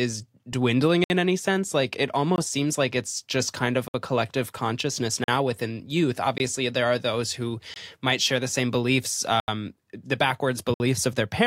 is dwindling in any sense. Like it almost seems like it's just kind of a collective consciousness now within youth. Obviously, there are those who might share the same beliefs, um, the backwards beliefs of their